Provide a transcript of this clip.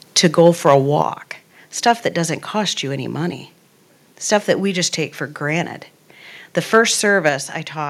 to go for a walk, stuff that doesn't cost you any money stuff that we just take for granted. The first service I talked,